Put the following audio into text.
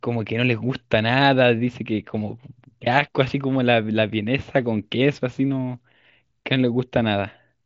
como que no les gusta nada, dice que como que asco, así como la, la vienesa con queso, así no, que no les gusta nada.